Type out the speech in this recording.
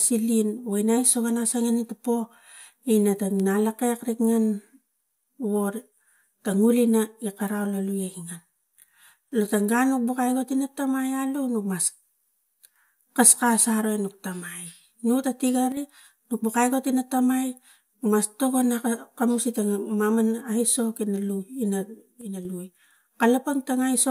silin na neisa ga nasingini ta pok ina tang ngalokek tak ngan worik tang ngulina e karau la liak lo tang gun nuk iagot ina buk tamai alu nuk mas kaskas areng ina tamai, nu ga tigai reng nuk aigot ina tamai nok mas tokon naka kamus itanga mamanomot ina aisok ina lui nuk kalapang ta aisok